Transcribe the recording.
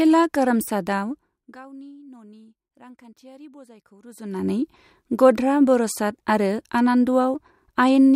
patella करमसादआव गावनि न'नि रांखान्थिआरि बजायखौ रुजुननानै ग'ध्रा, ब'रसाद आरो आनन्दआव आयेननि